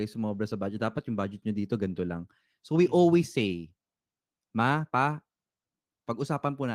okay sumobra sa budget dapat yung budget nyo dito ganito lang so we mm. always say ma pa pag-usapan po